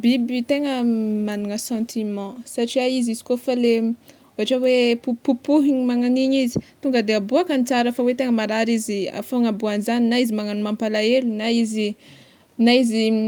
biby tegna magnana sentiment satria izy izy kôfa le ôhatra popopopohina magn'igny izy tonga de aboakany tsara fa hoe tegna marary izy, fagnaboahany zany na izy magnagno mampalahelo na izy na izy